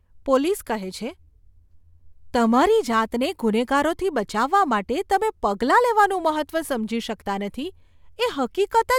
police કહે છે, તમારી જાતને ગુનેગારોથી બચાવવા માટે તમે પગલાં લેવાનું મહત્ત્વ સમજી શકતા નથી એ હકીકત